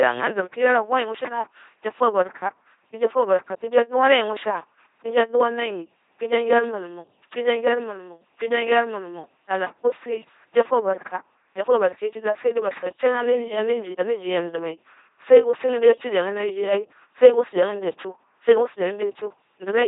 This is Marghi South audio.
ga anga dur iju afubarka iju afubarka ku iju aduwanayi ngusha ku iju aduwarayi ku iju anyiya ri muluniu ku iju angiyari muluna ku iju angiyari nulum ku iju angiyari mulumu alhani usi iju afubarka iju afubarka ijuda sai giyu bathka dumai anu ijiyamdu mai sai usi g-gan giya chu sai usi jau giya adai sai usi jan giya adw sai